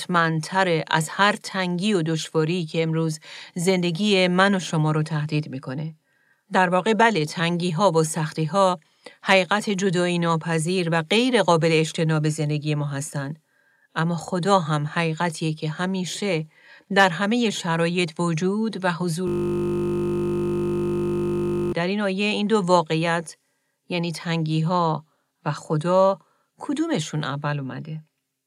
قدرتمندتر از هر تنگی و دشواری که امروز زندگی من و شما رو تهدید میکنه. در واقع بله تنگی ها و سختی ها حقیقت جدایی ناپذیر و غیر قابل اجتناب زندگی ما هستند. اما خدا هم حقیقتیه که همیشه در همه شرایط وجود و حضور در این آیه این دو واقعیت یعنی تنگی ها و خدا کدومشون اول اومده؟